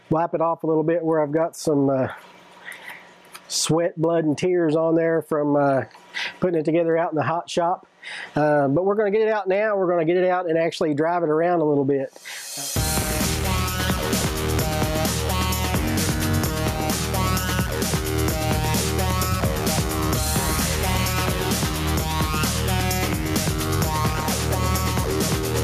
wipe it off a little bit where I've got some uh, sweat, blood, and tears on there from uh, putting it together out in the hot shop. Uh, but we're going to get it out now. We're going to get it out and actually drive it around a little bit.